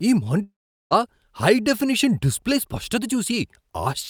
ఈ monitor high definition display స్పష్టత చూసి